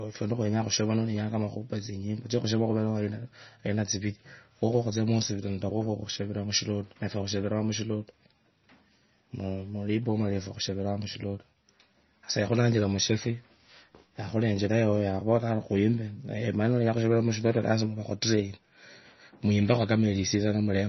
sichira khushavwa khuwo siyina tsiviri khuwo khokhushovirwa mwosipito nendee mushilotwaa mulipoma wefu khushavirwaa mushilotwaa yakhulachira mushafi yakhuvorera ari khulenjere yao khumbee nolenyaa khwishavira mushilotwa lazima vakhoturaine wimbekho kama lisitsa